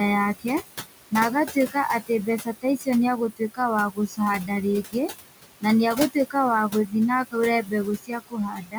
yake, na agatuĩka atĩ mbeca ta icio atĩ nĩekũhanda rĩngĩ na nĩegũtwĩka wa gũthi na agũre mbegũ cia kũhanda